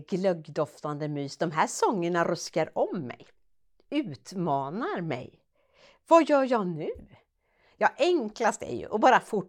glöggdoftande mys, de här sångerna ruskar om mig, utmanar mig. Vad gör jag nu? Ja, enklast är ju att bara fortsätta